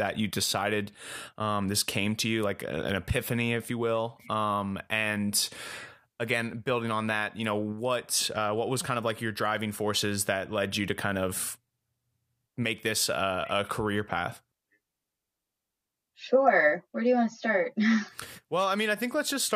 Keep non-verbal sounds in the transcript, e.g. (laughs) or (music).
that you decided um, this came to you, like a, an epiphany, if you will? Um, and again, building on that, you know, what uh, what was kind of like your driving forces that led you to kind of make this a career path? Sure. Where do you want to start? (laughs) well, I mean, I think let's just